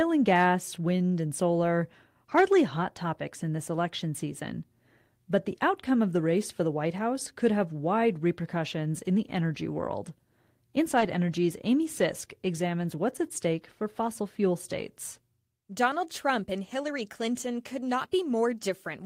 Oil and gas, wind and solar, hardly hot topics in this election season. But the outcome of the race for the White House could have wide repercussions in the energy world. Inside Energy's Amy Sisk examines what's at stake for fossil fuel states. Donald Trump and Hillary Clinton could not be more different